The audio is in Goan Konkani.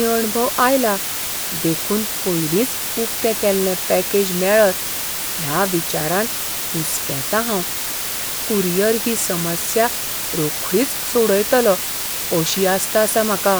अणभव आयला देखून पयलींच उकतें केल्लें पॅकेज मेळत ह्या विचारान हुसकेतां हांव. कुरियर ही समस्या रोखडीच सोडयतलो अशी आस्त आसा म्हाका.